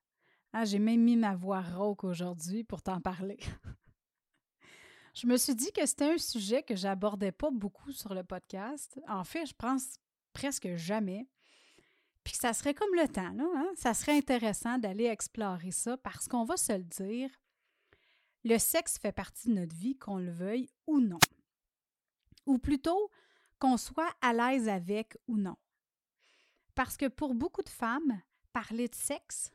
Ah, j'ai même mis ma voix rauque aujourd'hui pour t'en parler. je me suis dit que c'était un sujet que j'abordais pas beaucoup sur le podcast. En fait, je pense presque jamais. Puis ça serait comme le temps, là, hein. ça serait intéressant d'aller explorer ça parce qu'on va se le dire, le sexe fait partie de notre vie, qu'on le veuille ou non. Ou plutôt, qu'on soit à l'aise avec ou non. Parce que pour beaucoup de femmes, parler de sexe,